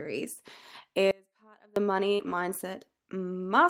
series is the Money Mindset